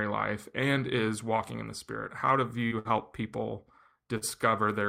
life and is walking in the spirit. How do you help people discover their